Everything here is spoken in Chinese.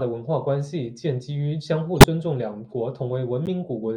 的文化关系建基于相互尊重两国同为文明古国的